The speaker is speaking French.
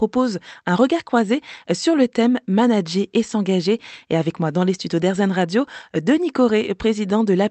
propose un regard croisé sur le thème manager et s'engager. Et avec moi dans les studios d'Airzen Radio, Denis Coré, président de